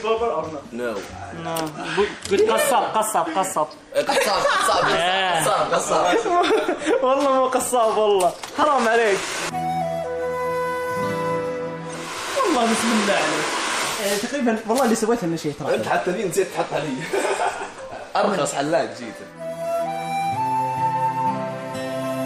بابر اور نو نو قلت قصاب قصاب قصاب إيه، قصاب قصاب قصاب والله مو قصاب والله حرام عليك والله بسم الله عليك إيه، تقريبا والله اللي سويته انه شيء ترى انت حتى ذي نسيت تحط علي ارخص حلاق جيته